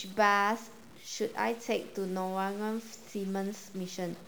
bus should I take to Norwegian Seamen's Mission